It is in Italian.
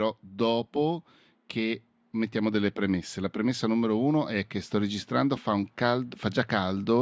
dopo che mettiamo delle premesse. La premessa numero uno è che sto registrando, fa, caldo, fa già caldo,